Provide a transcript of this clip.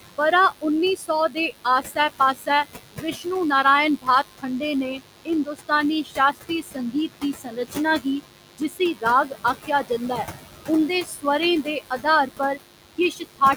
ब'रा उन्नी सौ दे आस्सै पास्सै, विश्णु नारायण भातखंडे ने हिंदुस्तानी शास्त्रीय संगीत दी संरचना गी, जिस्सी राग आखेआ जंदा ऐ, उं'दे स्वरें दे अधार पर किश